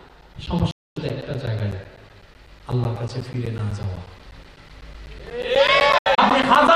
সমস্যা শুধু একটা জায়গায় আল্লাহর কাছে ফিরে না যাওয়া আপনি হাজার